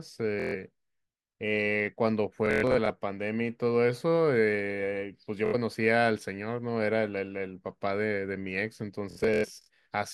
eh, Eh, cuando fue lo de la pandemia y todo eso, eh, pues yo conocía al señor, ¿no? Era el, el- el papá de, de mi ex, entonces, así,